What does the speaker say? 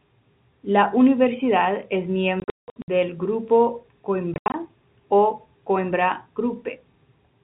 La universidad es miembro del grupo Coimbra o Coimbra-Gruppe.